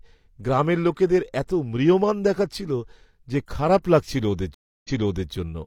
গ্রামের লোকদের এতো ম্রিয়মাণ দেখাচ্ছিল যে খারাপ লাগছিল ওদের জন্য।